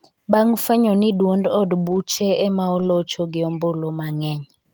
bang' fwenyo ni duond od buche ema olocho gi ombulu mang'eny